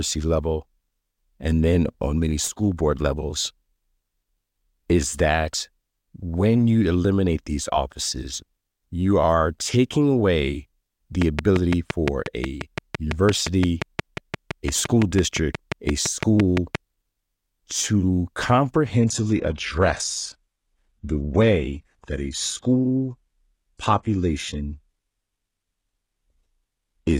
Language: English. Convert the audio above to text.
level and then on many school board levels is that when you eliminate these offices, you are taking away the ability for a university, a school district, a school to comprehensively address the way that a school population